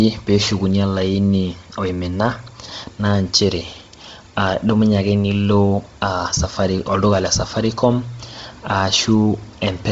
peahukuni olaini oimina na nchere kedumunye ame nilo safaricom, olduka le Safaricom ashu empesa